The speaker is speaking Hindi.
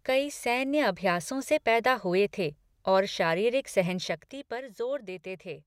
कई सैन्य अभ्यासों से पैदा हुए थे और शारीरिक सहनशक्ति पर ज़ोर देते थे।